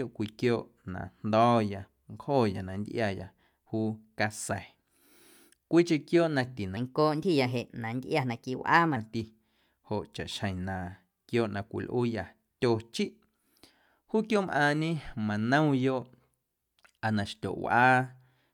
cwii quiooꞌ na jndo̱ya ncjoya na nntꞌiaya juu casa̱. Cwiicheⁿ quiooꞌ na tineiⁿncooꞌ ntyjiya jeꞌ na nntꞌia naquiiꞌ wꞌaa mati joꞌ chaꞌxjeⁿ na quiooꞌ na cwilꞌuuyâ tyochiꞌ juu quiooꞌmꞌaaⁿñe manomyoꞌ aa na xtyoꞌwꞌaa